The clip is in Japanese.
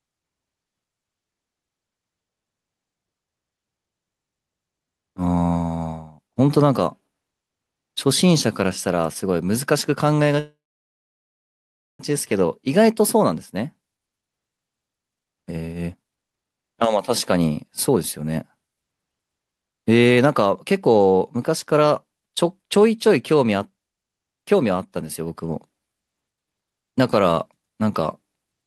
ああ、ほんとなんか、初心者からしたらすごい難しく考えがちですけど、意外とそうなんですね。えー、あ、まあ確かに、そうですよね。えー、なんか結構昔からちょ、ちょいちょい興味あ、興味はあったんですよ、僕も。だから、なんか、